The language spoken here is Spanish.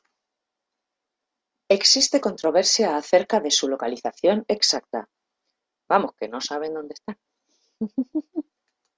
Existe controversia acerca de su localización exacta.